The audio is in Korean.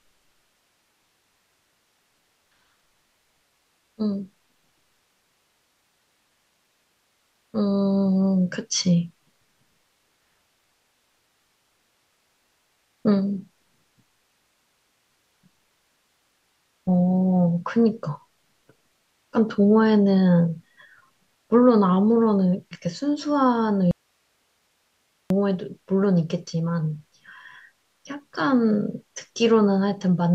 응, 응, 응, 그치. 응, 어, 그니까. 약간 동호회는, 물론 아무런, 이렇게 순수한 동호회도 물론 있겠지만, 약간 듣기로는 하여튼